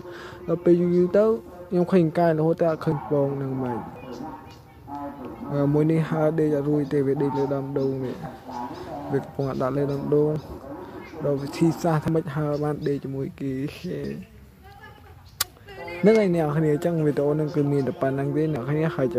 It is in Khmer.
ដល់ពេលយូរយូរទៅខ្ញុំឃើញកាយរហូតតែអត់ឃើញពងហ្នឹងមិនអឺមួយនេះហើដេកអត់រួយទេវាដេកលើដើមដូងវាវាកំពុងដាក់លើដើមដូងដល់វិធីសាស្ត្រថាម៉េចហើបានដេកជាមួយគេហ្នឹងហើយអ្នកគ្នាអញ្ចឹងវីដេអូហ្នឹងគឺមានតែប៉ុណ្្នឹងទេអនកគ្នាហើយច